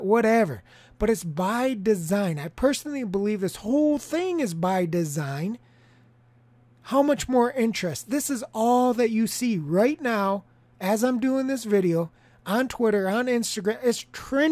whatever. But it's by design. I personally believe this whole thing is by design. How much more interest? This is all that you see right now as I'm doing this video on Twitter, on Instagram. It's